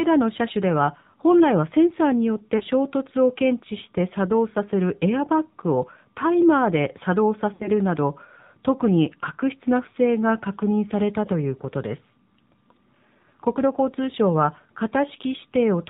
らの車種では、本来はセンサーによって衝突を検知して作動させるエアバッグをタイマーで作動さるなど特に悪質な不正が確認されたということです国土交通省は型式指定を